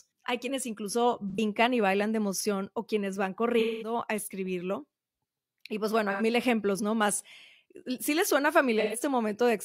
Hay quienes incluso brincan y bailan de emoción o quienes van corriendo a escribirlo. Y pues bueno, mil ejemplos, ¿no? Más, Si les suena familiar este momento de